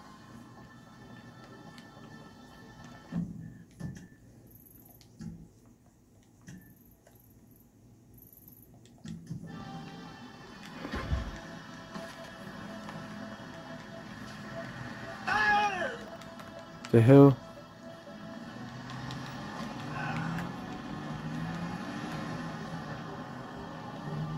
The hell?